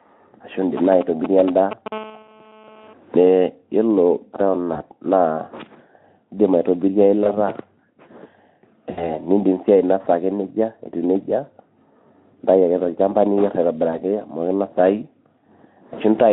arashu indim naaji aitobirie end'aa, yiolo groundnut naa indim aitobirie eilata naa indim sii ainosa etiu ake nejia intayu ake tolchamba niyier aitobiraki arashu intayu